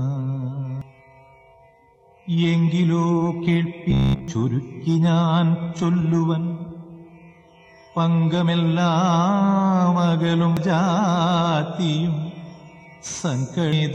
എങ്കിലോ കേൾപ്പിൻ ചുരുക്കി ഞാൻ ചൊല്ലുവൻ പങ്കമെല്ലാമകലും ജാതിയും സങ്കടമേതും